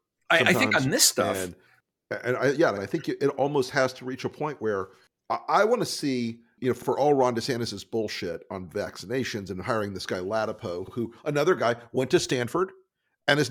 I, I, think on this stuff, and, and I, yeah, I think it, almost has to reach a point where I, I want to see you know, for all Ron DeSantis's bullshit on vaccinations and hiring this guy Ladapo, who another guy went to Stanford and is